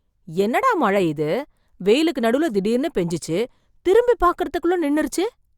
என்னடா மழை இது, வெயிலுக்கு நடுவுல திடீர்னு பெஞ்சுச்சு, திரும்பி பாக்கிறதுக்குள்ளே நின்னுருச்சு.